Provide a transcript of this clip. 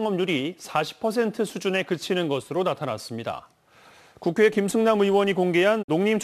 창업률이 40% 수준에 그치는 것으로 나타났습니다. 국회 김승남 의원이 공개한